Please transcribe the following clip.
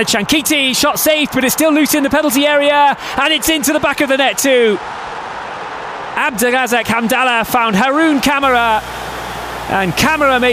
Shanqeeti, shot saved but it's still loose in the penalty area and it's into the back of the net too. Abderrazak Hamdallah found Haroune Camara and Camara made